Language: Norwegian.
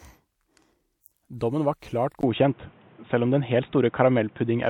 Dommen var klart godkjent, selv om den helt store karamellpudding-euforien